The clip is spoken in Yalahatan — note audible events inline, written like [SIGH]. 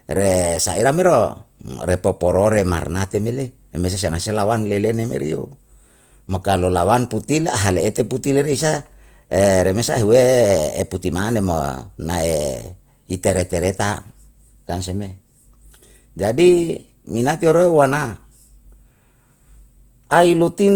re saera mero [HESITATION] repoporore marnate me. [UNINTELLIGIBLE] pemese se anase lawan lelene me. [UNINTELLIGIBLE] Mo kalu lawan putila ahale ete putila risa [HESITATION] remesa ehuwe eputi mane [UNINTELLIGIBLE] nae i tere tere ta, taam se me. Jadi ni nate roiwana, ai lotin